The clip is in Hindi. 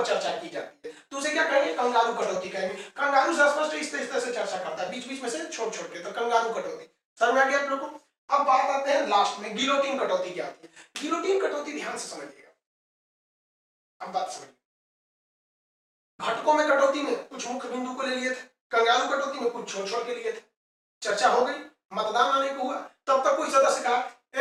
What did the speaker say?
चर्चा की जाती है तो उसे क्या कहेंगे कंगारू कटौती कहेंगे कंगारू से स्पष्ट इस तरह से चर्चा करता है बीच बीच में से छोड़ छोड़ के तो कंगारू कटौती समझ आ गया आप लोगों अब बात आते हैं लास्ट में गिलोटीन कटौती क्या होती है गिलोटीन कटौती ध्यान से समझिएगा अब बात समझिए घटकों में कटौती में कुछ मुख्य बिंदु को ले लिए थे कंगालू कटौती में कुछ छोड़ छोड़ के लिए थे चर्चा हो गई मतदान आने को हुआ तब तक कोई सदस्य कहा